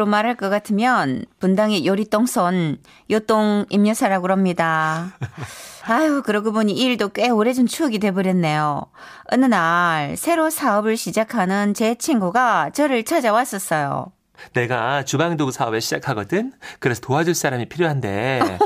말할 것 같으면 분당의 요리똥손, 요똥 임여사라고 럽니다 아유, 그러고 보니 이 일도 꽤 오래전 추억이 돼버렸네요. 어느 날 새로 사업을 시작하는 제 친구가 저를 찾아왔었어요. 내가 주방도구 사업을 시작하거든. 그래서 도와줄 사람이 필요한데.